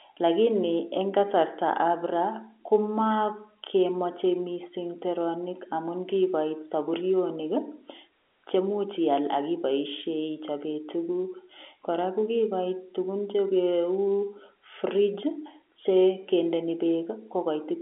lakini en kasartab raa komokemoche misink teronik amun kibois soburionik chemuch ial ak iboisien ichoben tuguk koraa kokigoit tugun cheu fridge chekendeni beek kokoitititun.